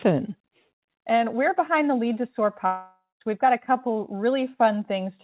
Redfern. And we're behind the Lead to Soar podcast. We've got a couple really fun things to